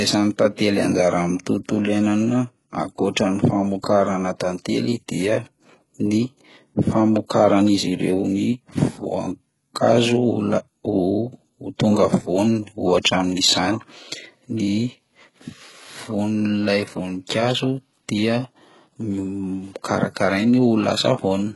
handraisan'ny tantely anjara amin'ny tontolo iainana ankoatran'ny famokarana tantely dia ny famokaran'izy ireo ny voankazo ho la- ho- ho tonga voany ohatra amin'izany ny voan'ilay voninkazo dia karakarainy ho lasa voany.